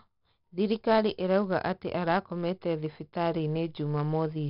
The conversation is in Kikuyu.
thirikari irauga ati arakomete thibitarĩinĩ Jumamothi